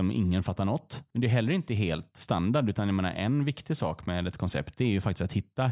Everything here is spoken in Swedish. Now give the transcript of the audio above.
ingen fattar något. Men det är heller inte helt standard utan jag menar en viktig sak med ett koncept det är ju faktiskt att hitta